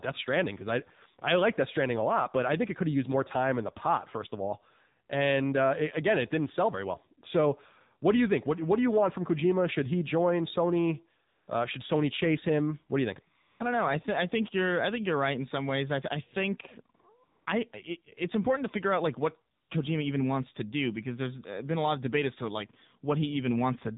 Death Stranding because I I like Death Stranding a lot, but I think it could have used more time in the pot first of all. And uh, it, again, it didn't sell very well. So, what do you think? What, what do you want from Kojima? Should he join Sony? Uh, should Sony chase him? What do you think? I don't know. I, I think you're I think you're right in some ways. I, th- I think I it, it's important to figure out like what Kojima even wants to do because there's uh, been a lot of debate as to like what he even wants to